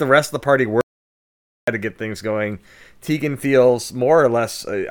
the rest of the party working to get things going. Tegan feels more or less, uh,